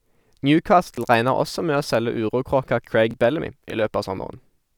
Newcastle regner også med å selge urokråka Craig Bellamy i løpet av sommeren.